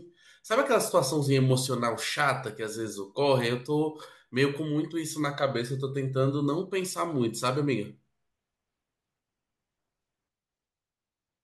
sabe aquela situaçãozinha emocional chata que às vezes ocorre? Eu tô meio com muito isso na cabeça, eu tô tentando não pensar muito, sabe, amiga?